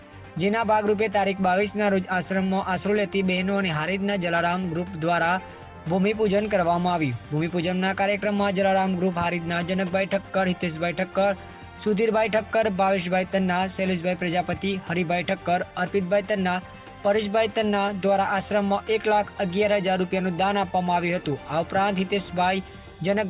જેના ભાગરૂપે તારીખ બાવીસના રોજ આશ્રમમાં આશરો લેતી બહેનો અને હારીજના જલારામ ગ્રુપ દ્વારા ભૂમિપૂજન કરવામાં આવ્યું ભૂમિપૂજનના કાર્યક્રમમાં જલારામ ગ્રુપ હારીદના જનકભાઈ ઠક્કર હિતેશભાઈ ઠક્કર સુધીરભાઈ ઠક્કર ભાવેશભાઈ તન્ના શૈલેષભાઈ પ્રજાપતિ હરિભાઈ ઠક્કર અર્પિતભાઈ તન્ના પરેશભાઈ તન્ના દ્વારા આશ્રમમાં એક લાખ અગિયાર હજાર રૂપિયાનું દાન આપવામાં આવ્યું હતું આ ઉપરાંત હિતેશભાઈ